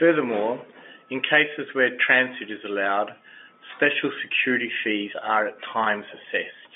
Furthermore, in cases where transit is allowed, special "security fees" are at times assessed.